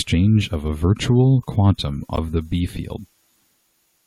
exchange of a virtual quantum of the B-field.